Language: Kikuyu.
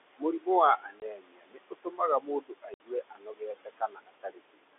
Mũrimũ wa anemia nĩ ũtũmaga mũndũ aigue anogete kana atarĩ hinya.